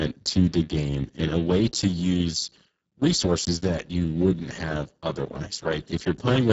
to the game and a way to use resources that you wouldn't have otherwise, right? If you're playing yeah.